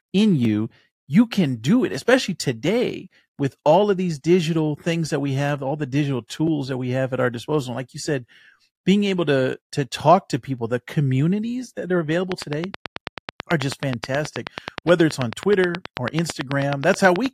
in you, you can do it, especially today with all of these digital things that we have, all the digital tools that we have at our disposal, like you said, being able to to talk to people, the communities that are available today are just fantastic. Whether it's on Twitter or Instagram, that's how we